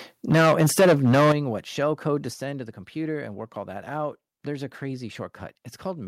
Now, instead of knowing what shellcode to send to the computer and work all that out, there's a crazy shortcut. It's called